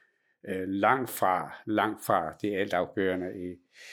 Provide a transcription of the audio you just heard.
øh, langt fra, langt fra det alt afgørende. Øh.